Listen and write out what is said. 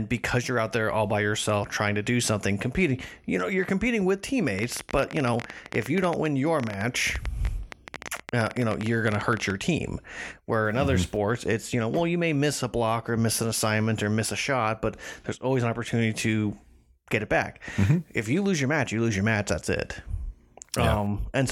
because you're out there all by yourself trying to do something, competing, you know, you're competing with teammates, but, you know, if you don't win your match, uh, you know you're going to hurt your team where in other mm-hmm. sports it's you know well you may miss a block or miss an assignment or miss a shot but there's always an opportunity to get it back mm-hmm. if you lose your match you lose your match that's it um, and